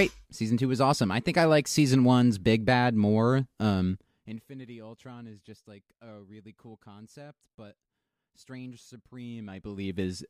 Season two was awesome. I think I like season one's Big Bad more. Um, Infinity Ultron is just like a really cool concept, but Strange Supreme, I believe, is